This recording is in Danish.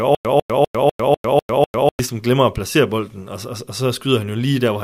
ligesom glemmer at placere bolden, og, og, og så skyder han jo lige der, hvor han